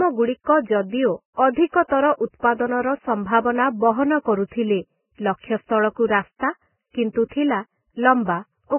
କିସମଗୁଡ଼ିକ ଯଦିଓ ଅଧିକତର ଉତ୍ପାଦନର ସମ୍ଭାବନା ବହନ କରୁଥିଲେ, ଲକ୍ଷ୍ୟସ୍ଥଳକୁ ରାସ୍ତା କିନ୍ତୁ ଥିଲା ଲମ୍ବା ଓ